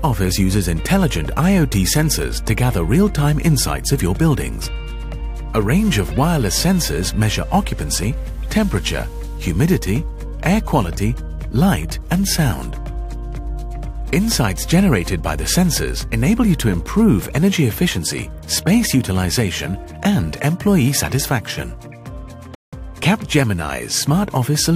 Office uses intelligent IoT sensors to gather real-time insights of your buildings. A range of wireless sensors measure occupancy, temperature, humidity, air quality, light and sound. Insights generated by the sensors enable you to improve energy efficiency, space utilization and employee satisfaction. Capgemini's smart office